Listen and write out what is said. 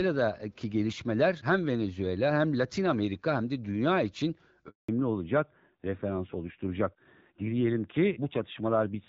Venezuela'daki gelişmeler hem Venezuela hem Latin Amerika hem de dünya için önemli olacak, referans oluşturacak. Dileyelim ki bu çatışmalar